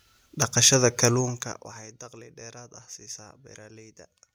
beeralayda kalluunku waxay dakhli dheeraad ah siisaa beeralayda.